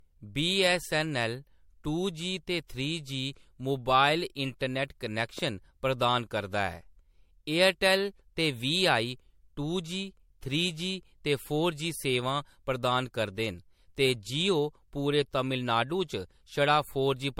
BSNL two G ते three G mobile internet connection प्रदान करदा ऐ; एयरटैल ते Vi two G, three G ते फोर जी सेवां प्रदान करदे न ते जियो पूरे तमिलनाडु च छड़ा फोर जी